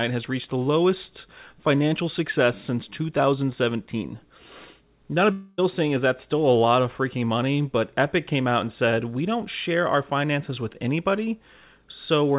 has reached the lowest financial success since 2017. Not a deal, seeing as that's still a lot of freaking money, but Epic came out and said, We don't share our finances with anybody, so we're